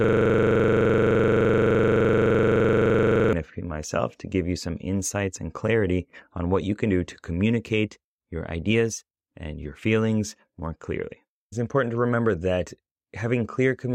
INFP myself to give you some insights and clarity on what you can do to communicate your ideas and your feelings more clearly. It's important to remember that having clear